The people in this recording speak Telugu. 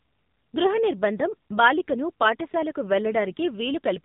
గృహనిర్బంధం, బాలికను పాఠశాలకు వెళ్లడానికి వీలు